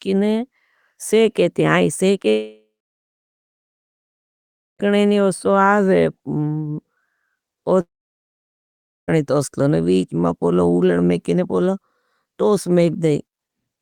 मेंकिनें सेखेती, हाई सेखेती सेखने नहीं उसतो आज धाकनें तोसलन, वीच में पोला उलन मेंकिनें पोला टोस मेंख दें।